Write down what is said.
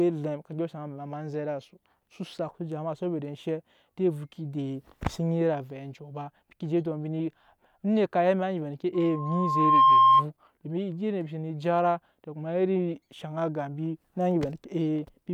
we elɛm ka dyɔ shaŋ ma zɛ ed'asu asusa ka jut ma soboda enshɛ ed'evupe edei embi xse nyise iri avɛ enjei ba embi ke je edɔ onet ka ya mbi a vɛɛ oŋɛ ka zek daga evup domin ejera oje mbi senee jara tɔ kuma iri shaŋ aŋga mbi á nyi vɛ mbi